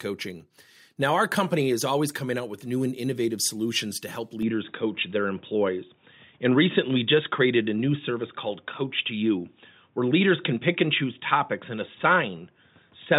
Coaching. Now, our company is always coming out with new and innovative solutions to help leaders coach their employees. And recently, we just created a new service called Coach to You, where leaders can pick and choose topics and assign seven